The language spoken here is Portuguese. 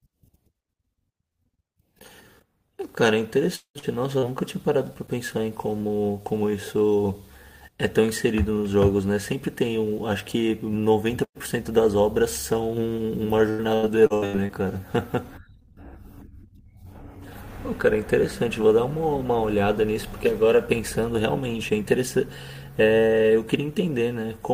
Cara, é interessante. Nossa, eu nunca tinha parado pra pensar em como, como isso é tão inserido nos jogos, né? Sempre tem um. Acho que 90% das obras são uma jornada do herói, né, cara? Pô, cara, é interessante. Vou dar uma, uma olhada nisso, porque agora pensando realmente, é interessante. eu queria entender, né? Como,